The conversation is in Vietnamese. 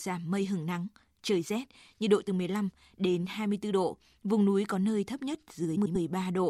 giảm mây hứng nắng, trời rét, nhiệt độ từ 15 đến 24 độ, vùng núi có nơi thấp nhất dưới 13 độ.